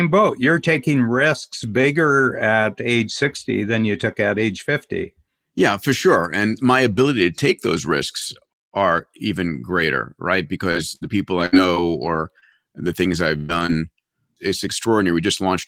boat. You're taking risks bigger at age 60 than you took at age 50. Yeah, for sure. And my ability to take those risks are even greater, right? Because the people I know or the things I've done, it's extraordinary. We just launched